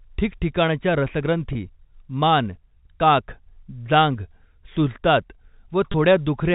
ठिकठिकाणच्या रसग्रंथी मान काख, जांघ सुजतात व थोडया दुख